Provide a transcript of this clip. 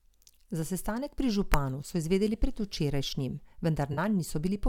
Za sestanek pri županu so izvedeli predvčerajšnjim, vendar nanj niso bili